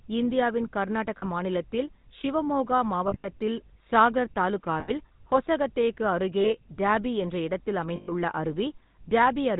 இந்தியாவின் கர்நாடக மாநிலத்தில் ஷிவமோகா மாவட்டத்தில் சாகர் தாலுகாவில் ஹொசகத்தேக்கு அருகே டப்பே என்ற இடத்தில் அமைந்துள்ள அருவி டப்பே